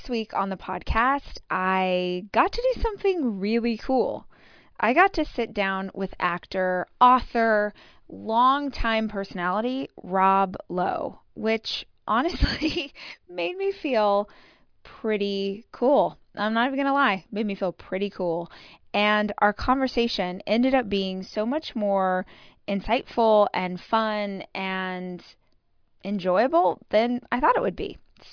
week on the podcast, I got to do something really cool. I got to sit down with actor, author, longtime personality Rob Lowe, which honestly made me feel pretty cool. I'm not even going to lie, made me feel pretty cool. And our conversation ended up being so much more insightful and fun and enjoyable than I thought it would be.